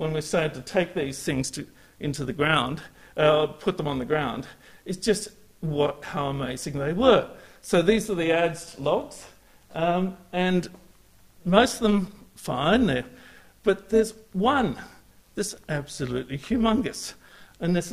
when we started to take these things to, into the ground, uh, put them on the ground, is just what, how amazing they were. So these are the adzed logs, um, and most of them fine, there, but there's one that's absolutely humongous, and this